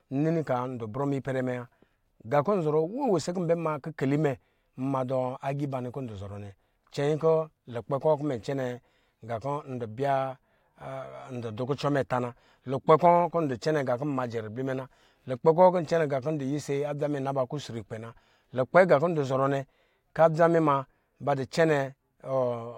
mɛ ni ndɔ brɔ ma ipɛrɛ me wa. Nga kɔ nzɔrɔ wee we sekɔ nma kileli mɛ nma da agiiba nɛ kɔ ndɔ zɔrɔ nɛ cɛnyi kɔ mɛ cɛnɛ nga kɔ ndɔ biya ndɔ du kucɔ mɛ tā na, lukpɛ kɔ wa kɔ ndɔ cɛnɛ gan kɔ nduma jɛribli na, lukpɛ kɔ wa kɔ ndɔ sise adzamɛ na ba kusrukpɛ na, lukpɛ gar kɔ ndɔ zɔrɔ nɛ kɔ adza mɛ ba du cɛnɛ